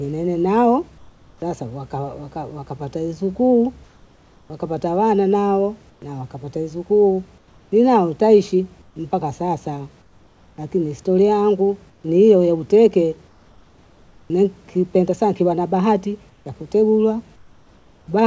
mimi nao, sasa wakapata wizukuu, wakapata wana nao, na wakapata wizukuu, nnao taishi mpaka sasa, lakini historia yangu ni hiyo ya kuteke, nikipenda sana nkiwa na bahati ya kutegulwa,